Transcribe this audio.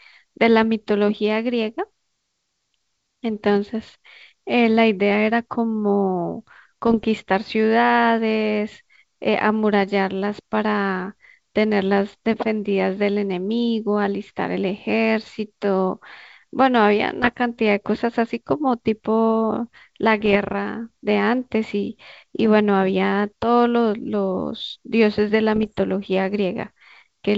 de la mitología griega. Entonces, eh, la idea era como conquistar ciudades, eh, amurallarlas para tenerlas defendidas del enemigo, alistar el ejército. Bueno, había una cantidad de cosas así como tipo la guerra de antes y, y bueno, había todos los, los dioses de la mitología griega, que